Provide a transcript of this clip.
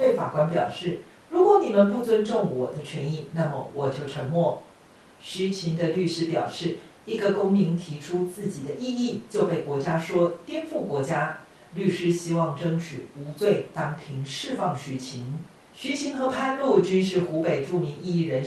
法官表示：“如果你们不尊重我的权益，那么我就沉默。”徐晴的律师表示：“一个公民提出自己的异议，就被国家说颠覆国家。”律师希望争取无罪当庭释放徐晴。徐晴和潘露均是湖北著名异议人